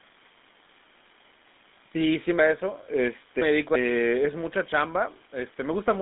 Sí, sí me dedico a eso. Este, es mucha chamba. Este, me gusta